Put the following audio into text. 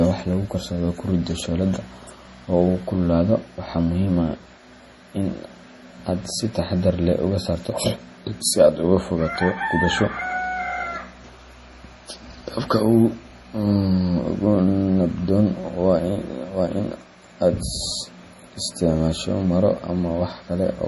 wax lagu karsado ku riddo shooladda oo uu kululaado, waxaa muhiim ah in aad si taxaddar leh uga saarto si aad uga fogaato gubasho. Habka ugu nabdoon waa in aad isticmaasho maro ama wax kale oo